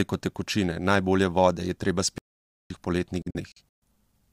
Koliko tekočine, najbolje vode, je treba vročih poletnih dneh?